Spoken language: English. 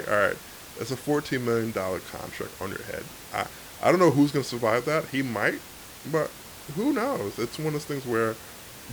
all right, it's a $14 million contract on your head. I, I don't know who's going to survive that. He might, but who knows? It's one of those things where